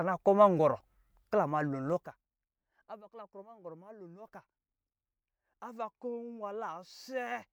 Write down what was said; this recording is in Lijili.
lena kɔ ma ngɔrɔ kɔ la ma lo nlɔka kɔ la krɔ magɔrɔ kɔ la krɔ loncɔka ava kɔ nwala sɛ